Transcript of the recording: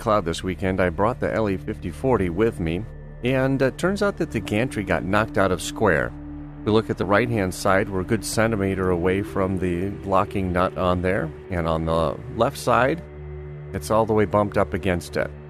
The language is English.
Cloud this weekend, I brought the LE5040 with me, and it turns out that the gantry got knocked out of square. We look at the right hand side, we're a good centimeter away from the locking nut on there, and on the left side, it's all the way bumped up against it.